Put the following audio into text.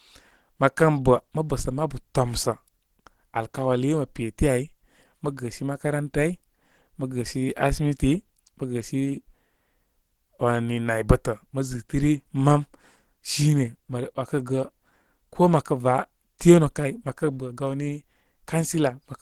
mə kən bə mə bəsə mabu tomsə. Alkawali mə peti áy. Mə gəsi makarantai, mə gə si asimiti, mə gəsi wani naybətə, mə zɨtiri mam. sine məre ‘wakəgə, ko makə vá tenure kay mə kə ba gawni councillor, makə